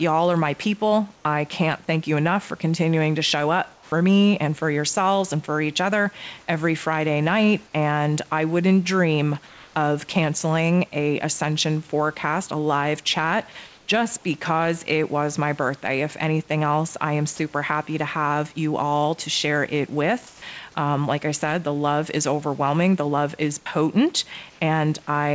Y'all are my people. I can't thank you enough for continuing to show up for me and for yourselves and for each other every Friday night. And I wouldn't dream of canceling a Ascension forecast, a live chat, just because it was my birthday. If anything else, I am super happy to have you all to share it with. Um, like I said, the love is overwhelming, the love is potent, and I